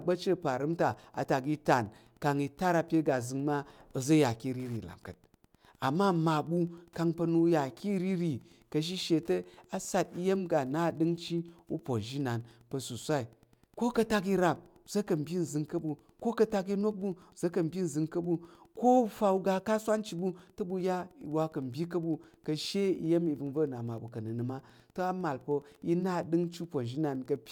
agba̱pchi aparəm ta atak itəm kang i tar a pye aga zəng ma oza̱ ya ka̱ riri lam ka̱t ama mmaaɓu ka̱ pa̱ na ya ki riri ka̱ shishe te asat iya̱m ga va aɗəngchi upouthima pasosai ko katak i ram uza̱ ka̱ ɓi nzəng ka̱ ɓu ko ka̱ atak inok ɓu ozo ka bi uzing ka̱ ɓu ko u fa uga a kasuwa chit ɓu te ɓu ya wa ka̱ bi ka̱ ɓu ka̱ she iya̱m iva̱ngva̱ na mmaɓu ka̱ nənəm te amal pa̱ i na aɗəngchi uponzhinan ka̱